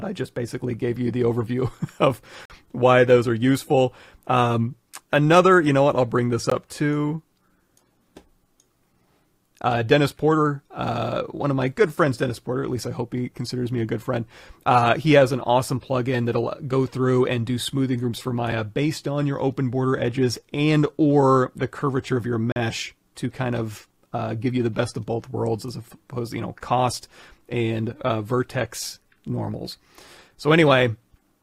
I just basically gave you the overview of why those are useful. Um, another, you know what, I'll bring this up too. Uh, Dennis Porter, uh, one of my good friends, Dennis Porter, at least I hope he considers me a good friend. Uh, he has an awesome plugin that'll go through and do smoothing groups for Maya based on your open border edges and or the curvature of your mesh to kind of uh, give you the best of both worlds as opposed to, you know, cost and uh, vertex normals. So anyway,